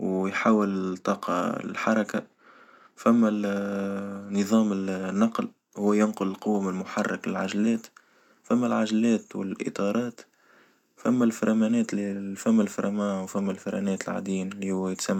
أو يحاول الطاقة الحركة، فما نظام النقل هو ينقل القوة من محرك العجلات، فما العجلات والإطارات، فما الفرامانات، فما وفما الفرامات العادية اللي هو يسمى